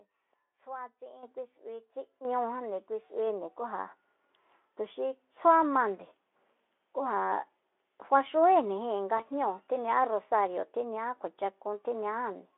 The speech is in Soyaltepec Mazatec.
tsjua tsi'in kui s'ui tsin'ñujande kui s'uinde ku ja tuxi tsjuámande ku ja faxújíjnijin nga jñúu tjiña'a rosario tjiña'a kjua chakun tjiñaánde